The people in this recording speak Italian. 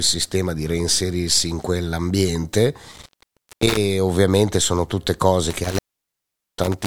sistema di reinserirsi in quell'ambiente e ovviamente sono tutte cose